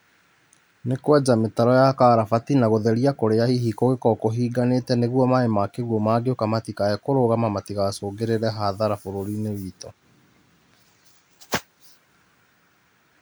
Nĩ kwenja mĩtaro ya karabati na gũtheria kũrĩa hihi kũngĩkorwo kũhingĩkanĩte nĩguo maĩ ma kĩguo mangĩũka matikae kũrũgama matigacũngĩrĩre hathara bũrũri-inĩ witũ.